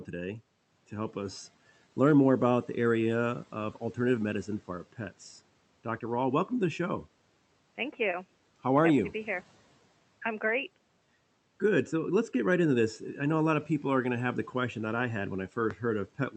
today to help us learn more about the area of alternative medicine for our pets. Dr. Rawl, welcome to the show. Thank you. How are Happy you? To be here. I'm great. Good. So let's get right into this. I know a lot of people are going to have the question that I had when I first heard of pet